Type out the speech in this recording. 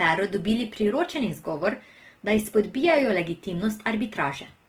afero dobili priročen izgovor, da izpodbijajo legitimnost arbitraže.